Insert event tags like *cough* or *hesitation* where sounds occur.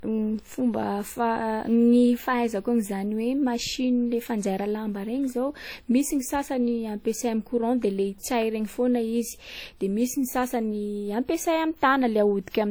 *hesitation* Fomba fa- gny fahaizako an’zany hoe machine le fanajaira lamba regny zao, misy ny sasany ampesay am'courant, de le itsay regny foana izy. De misy ny sasany ampesay am'tàna le ahodiky